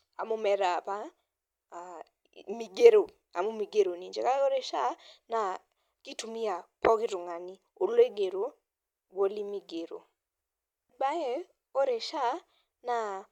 amu migero ninche kake ore sha kitumia pooki tunganu oigero olimigero aibae ore sha